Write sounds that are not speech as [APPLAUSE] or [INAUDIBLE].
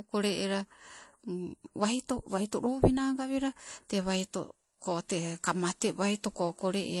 ela [HESITATION] waito, waito lowena gawela te waitoko tee kamma te waitoko kolle eai,